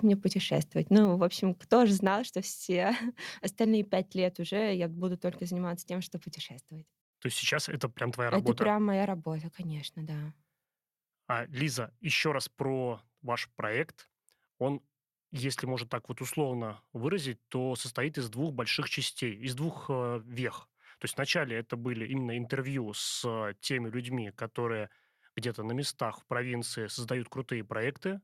мне путешествовать. Ну, в общем, кто же знал, что все остальные пять лет уже я буду только заниматься тем, что путешествовать. То есть сейчас это прям твоя работа? Это прям моя работа, конечно, да. А, Лиза, еще раз про ваш проект. Он, если можно так вот условно выразить, то состоит из двух больших частей, из двух э, вех. То есть вначале это были именно интервью с э, теми людьми, которые где-то на местах в провинции создают крутые проекты,